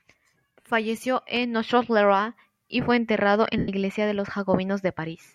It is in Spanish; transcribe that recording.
Falleció en Nogent-le-Roi y fue enterrado en iglesia de los Jacobinos de París.